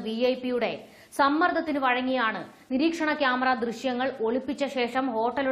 V I പിയുടെ സമ്മർദ്ദത്തിന് വഴങ്ങിയാണ് നിരീക്ഷണ ക്യാമറ ദൃശ്യങ്ങൾ ഒളിപ്പിച്ച ശേഷം ഹോട്ടലുടമ